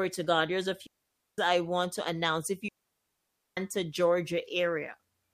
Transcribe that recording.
to God. There's a few I want to announce. If you're Atlanta, Georgia area